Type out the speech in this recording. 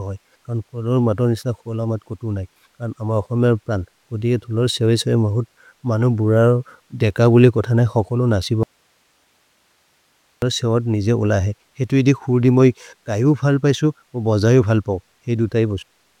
है। करन् फुलोर् मतोनिस्त खोल मत् कोथु नैक्, करन् अम अखोर्मे पन्। कोदि हेइ फुलोर् सेवैसे होइ मन्होर् मन्होर् बुर देख बोले कोथ नैक्। होकोलो नसिबो फुलोर् सेवात् निजे ओल है। हेतु इदे फुर्दि मोइ गायु फल्पएसु मोज् बजयु फल्पओ, हेइ दुत हि बसु।